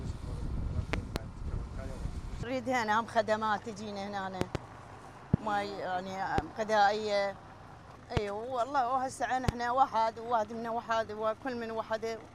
نريد هنا هم خدمات تجينا هنا ماي يعني غذائيه ايوه والله وهسه عين احنا واحد وواحد منا واحد وكل من وحده